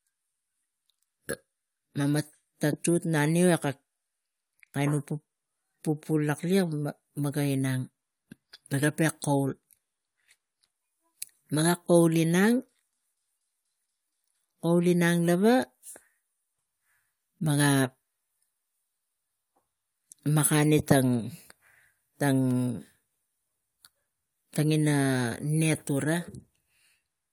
mama tatat nanim eh kak kenu tivuk laklik mega inang mega peh kaul miang mega la makani tangina